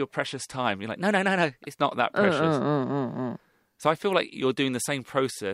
your precious time. You're like, no, no, no, no, it's not that precious. So I feel like you're doing the same process